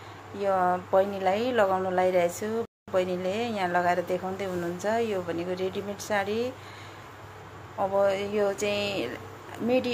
यो बहिनीलाई लगाउनु लगाइरहेछु बहिनीले यहाँ लगाएर देखाउँदै हुनुहुन्छ यो भनेको रेडिमेड साडी अब यो चाहिँ मेडी